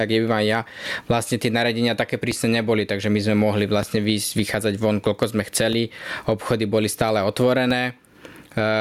kde bývam ja, vlastne tie naredenia také prísne neboli, takže my sme mohli vlastne vychádzať von, koľko sme chceli, obchody boli stále otvorené, e,